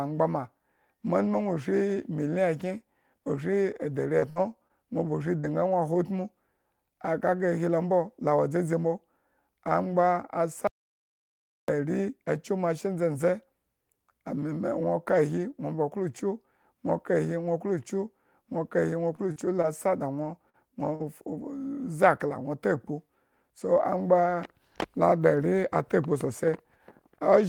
angba ma, ma in maa ba shridi nga nwoha utmu, akaga ahi lo mbo wo dzadzi mba angba asa ri akyumoashe ndzendze, me lu ma, nwo ko ahi nwo klo ba kyu, nwo klo kyu la sa da nwo uzi akla nwo takpu, so, angbaalada ari atakpu sosai enzhen